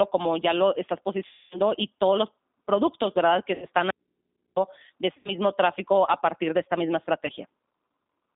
como ya lo estás posicionando y todos los productos, ¿verdad?, que están de ese mismo tráfico a partir de esta misma estrategia.